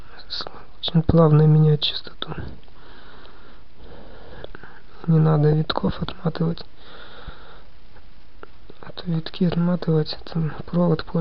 очень плавно менять частоту. Не надо витков отматывать. А то витки отматывать, а там провод